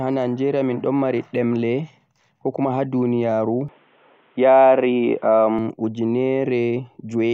ha Nigeria min don mari ɗemle koh ha duniyaru yarai ujunere jeweɗiɗi